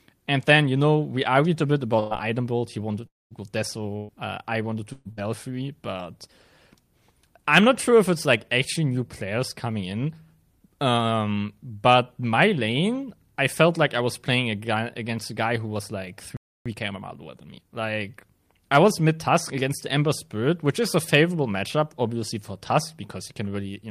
and then you know we argued a bit about my item build. He wanted go Deso, uh, I wanted to go Belfry, but I'm not sure if it's like actually new players coming in. Um, but my lane, I felt like I was playing a guy against a guy who was like 3k armor lower than me. Like I was mid Tusk against Ember Spirit, which is a favorable matchup, obviously for Tusk because he can really you